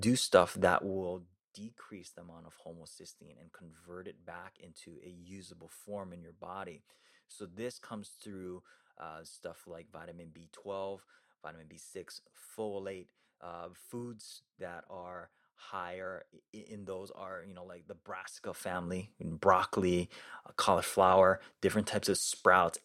do stuff that will decrease the amount of homocysteine and convert it back into a usable form in your body. So this comes through uh, stuff like vitamin B12, vitamin B6, folate, uh, foods that are higher in those are you know like the brassica family broccoli uh, cauliflower different types of sprouts